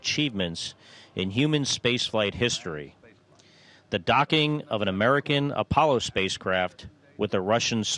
achievements in human spaceflight history the docking of an American Apollo spacecraft with a Russian